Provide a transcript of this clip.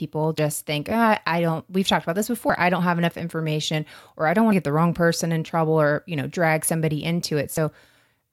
people just think, ah, I don't, we've talked about this before. I don't have enough information or I don't want to get the wrong person in trouble or, you know, drag somebody into it. So